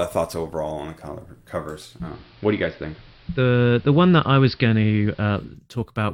of thoughts overall on the color covers. Uh, what do you guys think? The the one that I was going to uh, talk about